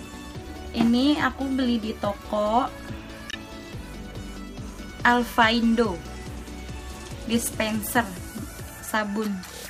ini aku beli di toko Alfa Indo dispenser sabun